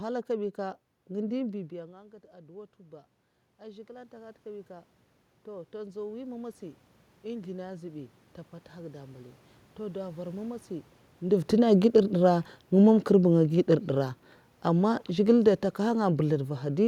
kw nga ngat addua mtu da zhigilè ntèkhyata kabinnka ngidè kyèkyè azhè ntè ngala gèd, ntè nfwud wandawa mah mvazhi ntè gi mèmèmè nga ndè gra ntè thud ngwa nga nhada mah ngisak agi ncèw aghèy makar'nga gi nkashdi